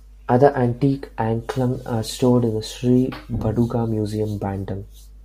Other antique angklung are stored in the Sri Baduga Museum, Bandung.